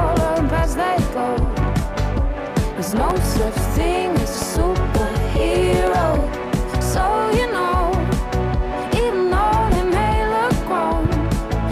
up as they go. There's no such thing as